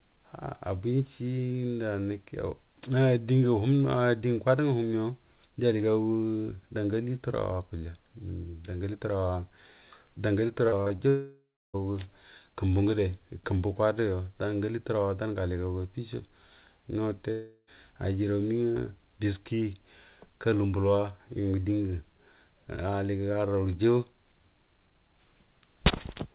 Abinci da nako umcey umh ɗiengo kwade ngwa humyo dien allgau gə ɗankali turawa akud ja uhm ɗankali turawa ɗan kali turawa jaura aligaga kumbue ngəde kumbue kwadə yo ɗankali turawa ɗan gə aliigau gə affico ngwə wate aji yəraumie ngwə biski kaklue mbulawa yu nɗr ɗienge aligə arrau rə jauwa